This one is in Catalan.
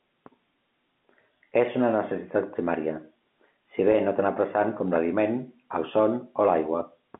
És una necessitat primària, si bé no tan apressant com l'aliment, el son o l'aigua.